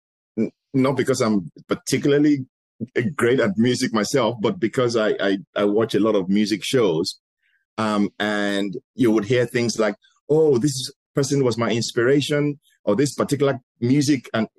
not because i'm particularly great at music myself, but because I, I, I watch a lot of music shows, um, and you would hear things like, "Oh, this person was my inspiration," or "This particular music." And